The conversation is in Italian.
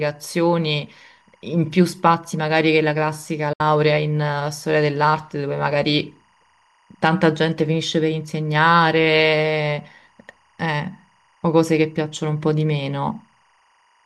applicazioni in più spazi magari che la classica laurea in eh, storia dell'arte, dove magari tanta gente finisce per insegnare, eh, o cose che piacciono un po' di meno.